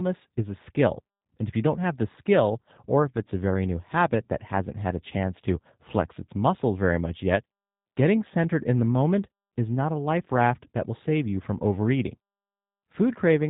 is a skill and if you don't have the skill, or if it's a very new habit that hasn't had a chance to flex its muscles very much yet, getting centered in the moment is not a life raft that will save you from overeating. Food cravings